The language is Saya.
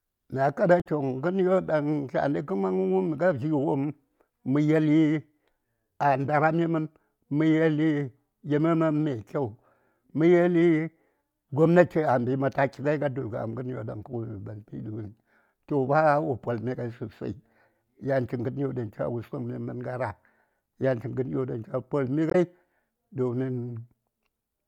mya kara choŋ ŋərwon ɗaŋ kə man wum a vi: wom dan kə yeli a ndara mi mən, mə yeli yi mi mən maikyau mə yeli gobnati a mbi mataki ŋai a dulgam ŋərwon ɗaŋ kə wum du:n toh wo polmi ŋai sosai yan chi ŋərwon ɗaŋ cha wusuŋ mi mən a rah cha polmi ŋai domin